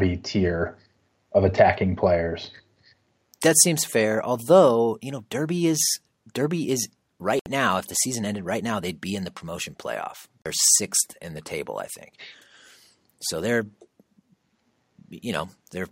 tier of attacking players. That seems fair. Although you know, Derby is Derby is right now. If the season ended right now, they'd be in the promotion playoff. They're sixth in the table, I think. So they're, you know, they're